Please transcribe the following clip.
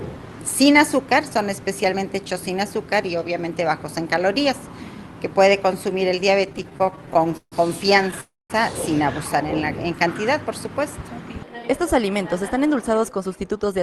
sin azúcar, son especialmente hechos sin azúcar y obviamente bajos en calorías, que puede consumir el diabético con confianza sin abusar en, en cantidad, por supuesto. Estos alimentos están endulzados con sustitutos de